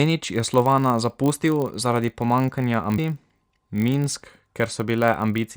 Denič je Slovana zapustil zaradi pomanjkanja ambicij, Minsk, ker so bile ambicije